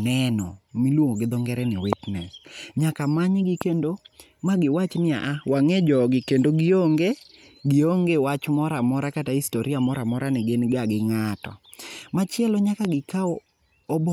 joneno miluongo gi dho ngere ni witness, nyaka manygi kendo magiwachni aah, wang'e jogi kendo gionge, gionge wach moro amora kata historia moro amora ni gin ga gi ngato. Machielo nyaka gikao oboke